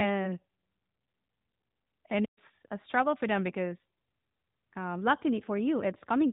and and it's a struggle for them because, um, luckily for you, it's coming